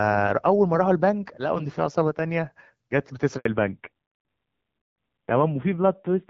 فأول ما راحوا البنك لقوا إن في عصابة تانية جت بتسرق البنك تمام وفي بلاد تويست